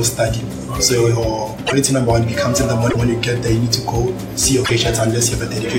studying, So your priority number one becomes in the morning when you get there, you need to go see your patient unless you have a dedicated